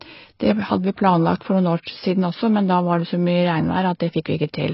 Det hadde vi planlagt for noen år siden også, men da var det så mye regnvær at det fikk vi ikke til.